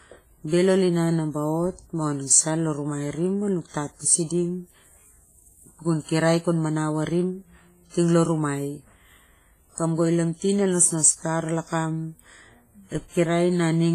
bel ol inan nabawot na ol ning sa lonumai arim ol nukdat pasding a pukun kirai kon manau arim ting lotumai kamgoi lamtin el nosnos tar lakam, ep kirai naning